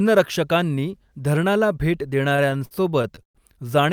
वनरक्षकांनी धरणाला भेट देणाऱ्यांसोबत जाणे